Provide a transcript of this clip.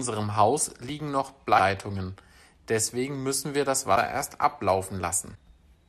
unserem Haus liegen noch Bleileitungen, deswegen müssen wir das Wasser erst ablaufen lassen.